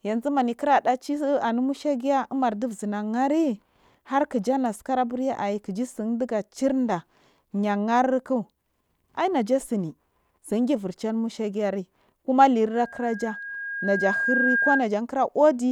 ye zuma nikira hiɗa ci anumu shagi amardizina grii harkijace aiy kiyisinda cirda ciny ya hark ainajatsini sunyibuchinu mushagi yerri alera karaja naja hiri kuna kira udi